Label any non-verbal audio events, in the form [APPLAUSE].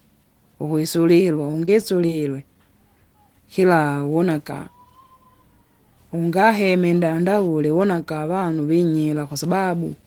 ukwisulilwa ungisulilwe, [NOISE] kilau wonaka, [NOISE] ungaheme nda- ndawule wona kavandu vinyira kwasabau,